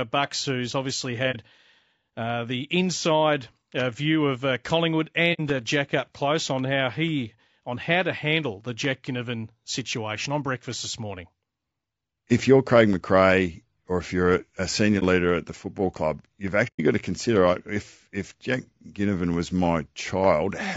Bucks, who's obviously had uh, the inside uh, view of uh, Collingwood and Jack up close on how he on how to handle the Jack Ginnivan situation on Breakfast this morning. If you're Craig McRae or if you're a senior leader at the football club, you've actually got to consider uh, if if Jack Ginnivan was my child, how